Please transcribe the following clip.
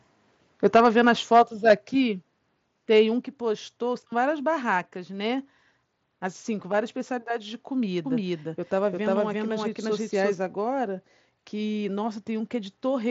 Eu tava vendo as fotos aqui. Tem um que postou, são várias barracas, né? Assim, com várias especialidades de comida. Eu tava vendo um aqui nas redes sociais agora que, nossa, tem um que é de torresmo.